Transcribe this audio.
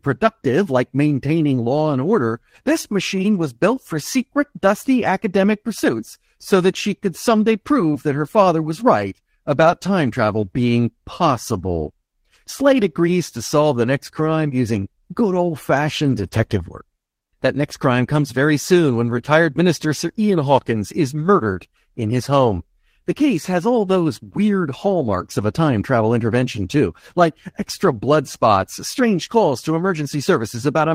productive like maintaining law and order. This machine was built for secret, dusty academic pursuits so that she could someday prove that her father was right about time travel being possible. Slade agrees to solve the next crime using good old fashioned detective work. That next crime comes very soon when retired minister Sir Iain Hawkins is murdered in his home. The case has all those weird hallmarks of a time travel intervention, too, like extra blood spots, strange calls to emergency services about a